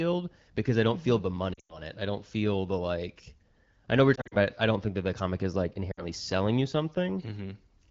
because i don't feel the money on it i don't feel the like i know we're talking about i don't think that the comic is like inherently selling you something mm-hmm.